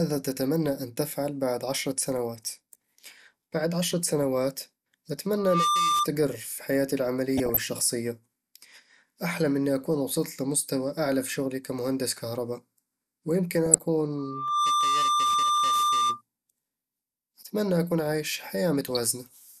ماذا تتمنى أن تفعل بعد عشر سنوات؟ بعد عشرة سنوات، أتمنى أن أكون مستقر في حياتي العملية والشخصية أحلم أني أكون وصلت لمستوى أعلى في شغلي كـ مهندس كهربا، ويمكن أكون قد طورت مشروع خاص فيني أتمنى أكون عايش حياة متوازنة